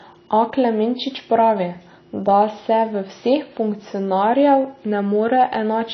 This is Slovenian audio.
A Klemenčič pravi, da se vseh funkcionarjev ne more enačiti.